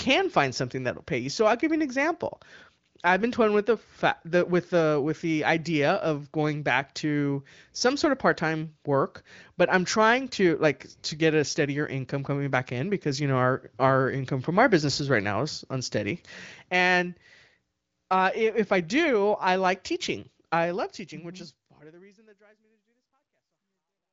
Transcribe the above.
can find something that'll pay you so i'll give you an example I've been toying with the, fa- the with the with the idea of going back to some sort of part time work, but I'm trying to like to get a steadier income coming back in because you know our our income from our businesses right now is unsteady, and uh, if, if I do, I like teaching. I love teaching, mm-hmm. which is part of the reason that drives me to do this podcast. So You're how, what